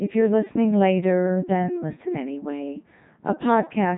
If you're listening later, then listen anyway. A podcast